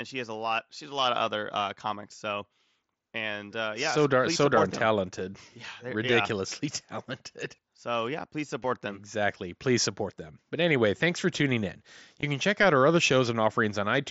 And she has a lot. She's a lot of other uh, comics. So and uh, yeah, so darn, so darn talented, yeah, ridiculously yeah. talented. So, yeah, please support them. Exactly. Please support them. But anyway, thanks for tuning in. You can check out our other shows and offerings on